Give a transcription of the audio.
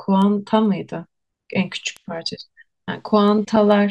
kuanta mıydı? En küçük parçacık. Yani kuantalar